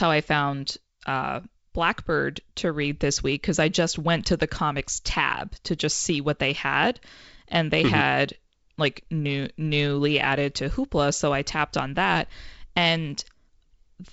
how I found. Uh, Blackbird to read this week because I just went to the comics tab to just see what they had, and they mm-hmm. had like new newly added to Hoopla, so I tapped on that, and